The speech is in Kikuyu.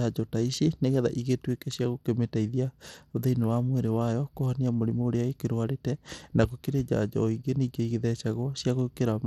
njanjo ta ici, ni getha igĩtwĩke cia kũmĩteithia thĩ-inĩ wa mwĩrĩ wayo kũhonia mũrimũ ũrĩa ĩkĩrwarĩte. Na gũkĩrĩ njanjo o ingĩ ningĩ igĩthecagwo cia gwĩkĩra